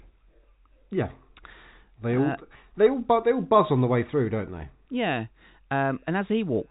Yeah. They uh, all they all but they all buzz on the way through, don't they? Yeah. Um, and as he walks